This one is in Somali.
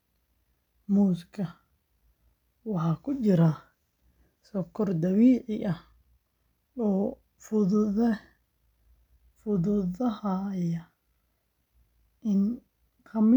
Muuska waxaa ku jira sonkor dabiici ah oo fududahay in